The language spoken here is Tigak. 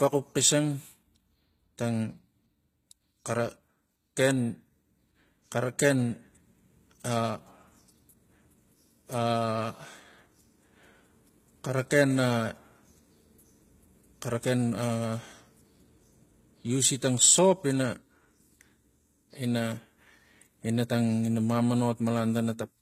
baxup xisang tang xara ken- xara ken a- a xara ken a- xara ken a usi tang sop ina- ina- ina tangina mamanot malan tana ta